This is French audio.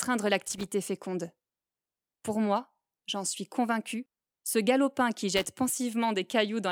contraindre l'activité féconde. Pour moi, j'en suis convaincu, ce galopin qui jette pensivement des cailloux dans